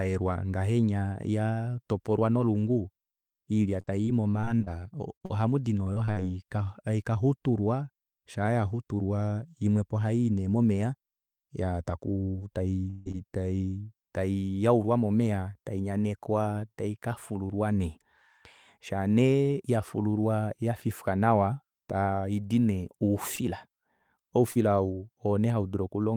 oilya yatopolwa nolungu iiya tayii momanda ohamudi nee oyo haikaxutulwa shaa yaxutulwa imwepo ohayii nee momeva taku tai- tai- taiyaulwa momeva tainyanekwa taikafululwa nee shaanee yafululwa yafifwa nawa taidi nee oufila oufila ou oonee haudulu